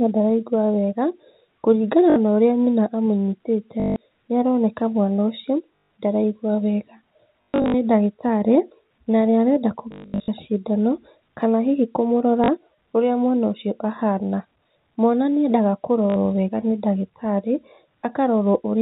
na ndaraigua wega, kũringana na ũrĩa nyina amũnyitĩte, nĩ aroneka mwana ũcio ndaraigua wega. Ũyũ nĩ ndagitarĩ na nĩarenda kũmũtheca cindano kana hihi kũmũrora ũrĩa mwana ũcio ahaana. Mwana nĩ endaga kũrorwo weega nĩ ndagĩtarĩ akarorwo ũrĩa